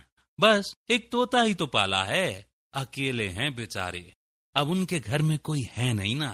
बस एक तोता ही तो पाला है अकेले हैं बेचारे अब उनके घर में कोई है नहीं ना